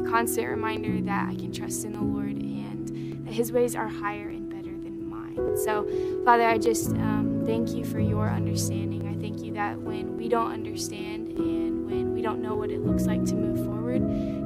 constant reminder that I can trust in the Lord and that His ways are higher and better than mine. So, Father, I just um, thank you for your understanding. I thank you that when we don't understand and when we don't know what it looks like to move forward,